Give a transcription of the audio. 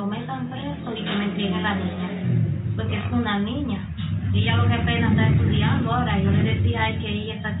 metan preso y que me entreguen la niña, porque es una niña ella lo que apenas está estudiando ahora. Yo le decía que ella está